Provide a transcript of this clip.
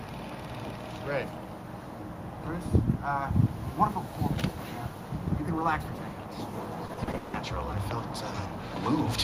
Great. Bruce, uh, wonderful performance. Uh, you can relax for 10 minutes. Very natural. I felt uh, moved.